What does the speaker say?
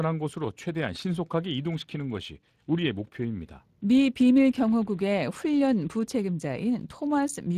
곳으로 최대한 신속하게 이동시키는 것이 우리의 목표입니다. 미 비밀 경호국의 훈련 부책임자인 토마스